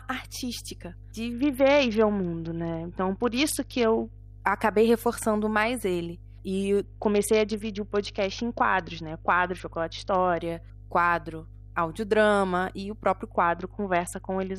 artística de viver e ver o mundo, né? Então, por isso que eu acabei reforçando mais ele. E comecei a dividir o podcast em quadros, né? Quadro Chocolate História, quadro audiodrama e o próprio quadro Conversa com